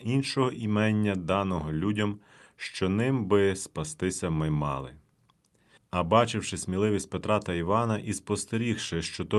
іншого імення, даного людям, що ним би спастися ми мали. А бачивши сміливість Петра та Івана і спостерігши, що то